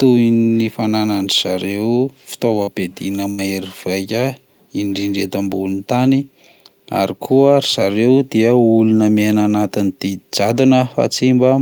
toy ny fananan-ndry zareo fitaovam-piadina mahery vaika indrindra eto ambon' ny tany, ary koa ry zareo dia olona mihaina anatin'ny didy jadona fa tsy mba